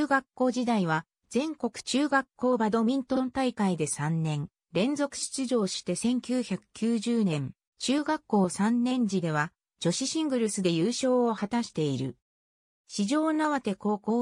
学校時代は、全国中学校バドミントン大会で3年連続出場して1990年、中学校3年時では女子シングルスで優勝を果たしている。市場縄手高校